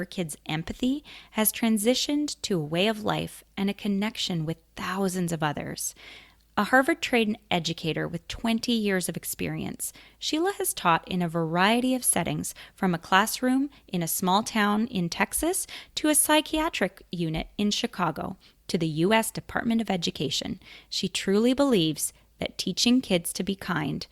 kids empathy has transitioned to a way of life and a connection with thousands of others. A Harvard trained educator with 20 years of experience, Sheila has taught in a variety of settings from a classroom in a small town in Texas to a psychiatric unit in Chicago to the U.S. Department of Education. She truly believes that teaching kids to be kind